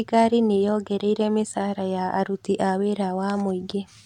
Thirikari nĩ yongereire mĩshara ya aruti a wĩra wa mũingĩ